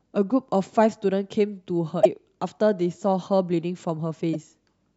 a group of five student came to her aid after they saw her bleeding from her face